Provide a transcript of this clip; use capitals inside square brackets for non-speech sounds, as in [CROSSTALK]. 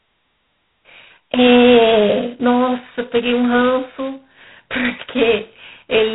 É... Nossa, peguei um ranço, [LAUGHS] porque